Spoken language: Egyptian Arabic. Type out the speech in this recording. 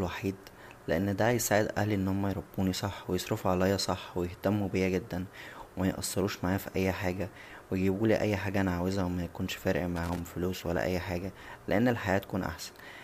وحيد لان دا هيساعد اهلى ان هما يربونى صح و يصرفوا عليا صح ويهتموا بيا جدا و ميقصروش معايا فى اى حاجه و يجيبولى اى حاجه انا عاوزها و ميكونش فارق معاهم فلوس ولا اى حاجه لان الحياه هتكون احسن